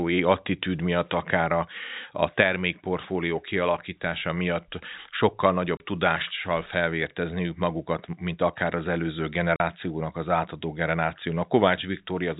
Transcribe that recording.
attitűd miatt, akár a, a termékportfólió kialakítása miatt sokkal nagyobb tudással felvértezniük magukat, mint akár az előző generációnak, az átadó generációnak. Kovács Viktória az